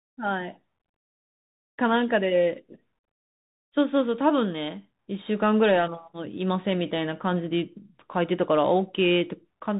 い。かなんかで、そうそうそう、多分ね、一週間ぐらいあの、いませんみたいな感じで書いてたから、OK って感